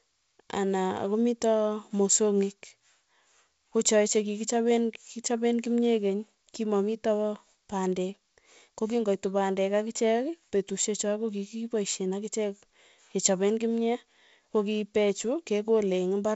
ana komito mosongik, ko chae chekikichapen kichapen kimye keny, kimamito pandek, koking'oit pandek akichek petushe cho kokikipaishe akichek kechopen kimyee, ko ki pechu kekole ing imbar,